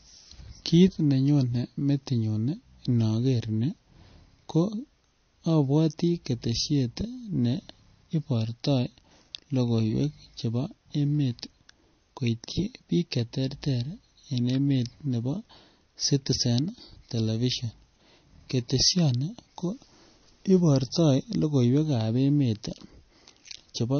Kit nenyone metinyun inoker nii ko obwotii keteshet ne iborto lokoiwek chebo emet koityi bik cheterter en emet nebo citizen television .Keteshoni ko iborto lokoiwek ab emet chebo